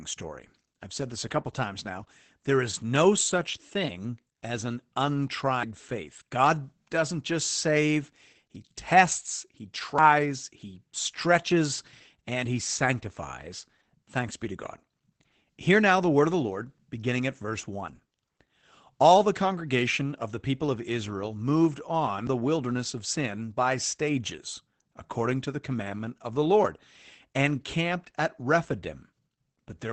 story. I've said this a couple times now. There is no such thing as an untried faith. God doesn't just save, He tests, He tries, He stretches, and He sanctifies. Thanks be to God. Hear now the word of the Lord, beginning at verse 1. All the congregation of the people of Israel moved on the wilderness of sin by stages, according to the commandment of the Lord, and camped at Rephidim. But there